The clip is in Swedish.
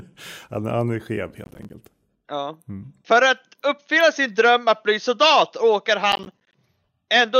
han, han är skev helt enkelt. Ja. Mm. För att uppfylla sin dröm att bli soldat åker han ändå